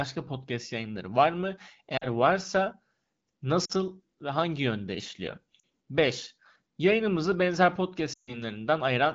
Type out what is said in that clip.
başka podcast yayınları var mı? Eğer varsa nasıl ve hangi yönde işliyor? 5. Yayınımızı benzer podcast yayınlarından ayıran